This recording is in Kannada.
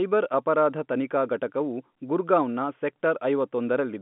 ಸೈಬರ್ ಅಪರಾಧ ತನಿಖಾ ಘಟಕವು ಗುರ್ಗಾಂವ್ನ ಸೆಕ್ಟರ್ ಐವತ್ತೊಂದರಲ್ಲಿದೆ.